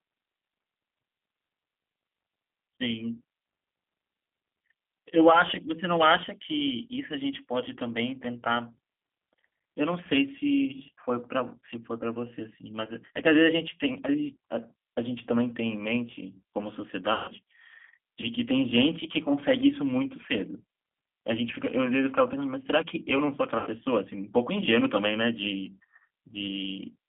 sim. Eu acho que você não acha que isso a gente pode também tentar. Eu não sei se foi para se foi para você assim, mas é que às vezes a gente tem a gente, a- a gente também tem em mente como sociedade de que tem gente que consegue isso muito cedo. A gente fica, eu às vezes eu ficava pensando, mas será que eu não sou aquela pessoa assim, um pouco ingênuo também, né, de de